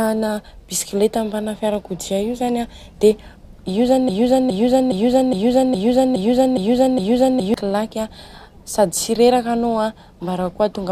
bisikileta ambana fiarakodia io zany malakilaky an, sady tsy reraka ano anô a. Mbarakôa tonga